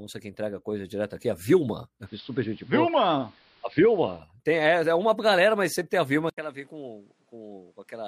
moça que entrega coisa direto aqui, a Vilma, super gente boa. Vilma! A Vilma. Tem, é, é uma galera, mas sempre tem a Vilma que ela vem com, com, com aquela.